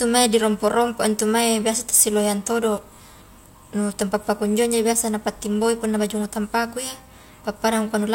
mae di rompo-rompoa ntu mae biasa ta siloheang todo, nu tempa pakunjoa njo biasa napatimboi punna baju mutang paku ia padda ngkua nu